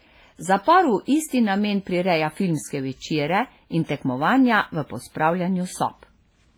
Zapor v isti namen prireja filmske večere in tekmovanja v pospravljanju sob.